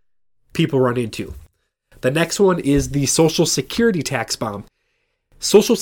people run into. The next one is the Social Security tax bomb. Social